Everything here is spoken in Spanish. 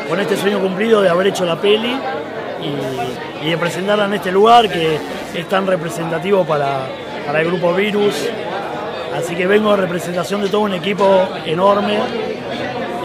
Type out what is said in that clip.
con, este sueño cumplido de haber hecho la peli y, de presentarla en este lugar que es tan representativo para, para el grupo Virus. Así que vengo en representación de todo un equipo enorme